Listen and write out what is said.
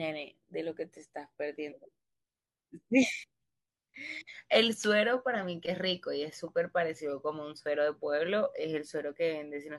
nene, de lo que te estás perdiendo. El suero para mí que es rico y es súper parecido como un suero de pueblo, es el suero que vende, si no